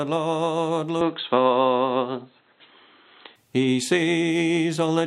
Lord looks forth. He sees all the